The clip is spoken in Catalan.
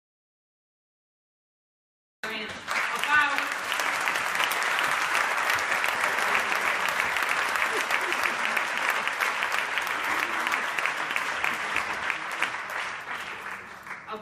segurament, el Pau... El